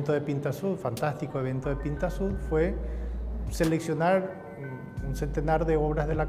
de Pinta Sud, fantástico evento de Pinta Sud, fue seleccionar eh, un centenar de obras de la